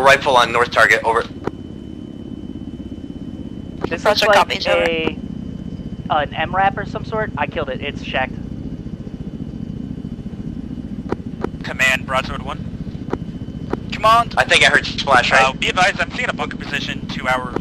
rifle on north target, over. This is like copy, a, uh, an MRAP or some sort. I killed it. It's shacked. Command, broadsword one. Command. I think I heard splash, right? Uh, be advised, I'm seeing a bunker position to our,